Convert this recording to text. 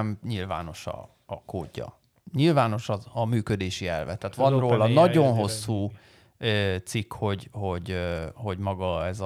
nem nyilvános a, a kódja. Nyilvános az a működési elve. Tehát van róla nagyon hosszú cikk, hogy, hogy, hogy maga ez